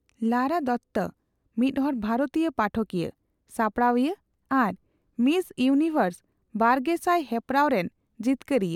ᱞᱟᱨᱟ ᱫᱚᱛᱛᱚ ᱢᱤᱫᱦᱚᱲ ᱵᱷᱟᱨᱚᱛᱤᱭᱟᱹ ᱯᱟᱴᱷᱚᱠᱤᱭᱟ, ᱥᱟᱯᱲᱟᱣᱤᱭᱟᱹ ᱟᱨ ᱢᱤᱥ ᱤᱭᱱᱤᱵᱷᱟᱨ ᱵᱟᱨᱜᱮᱥᱟᱭ ᱦᱮᱯᱨᱟᱣᱨᱮᱱ ᱡᱤᱛᱠᱟᱹᱨᱤᱭᱟᱹ